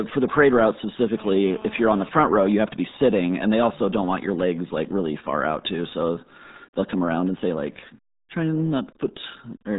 for the parade route specifically, if you're on the front row, you have to be sitting, and they also don't want your legs like really far out too. So they'll come around and say like, try and not put or